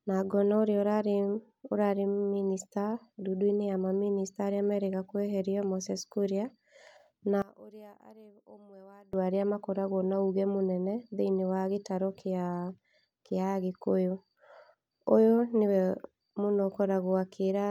na ngona ũrĩa ũrarĩ minista dudu-inĩ ya maminista arĩa merĩga kweherio Moses Kuria, na ũrĩa arĩ ũmwe wa andũ arĩa makoragwo na ũge mũnene thĩiniĩ wa gĩtarũ kĩa agĩkũyũ , ũyũ nĩye mũno ũkoragwo akĩra